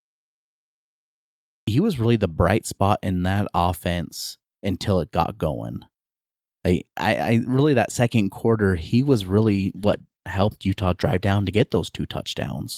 he was really the bright spot in that offense until it got going. I, I really that second quarter, he was really what helped Utah drive down to get those two touchdowns.